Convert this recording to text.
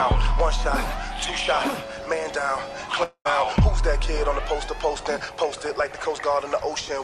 One shot, two shot, man down, clan down. Who's that kid on the poster posting? Posted like the Coast Guard in the ocean.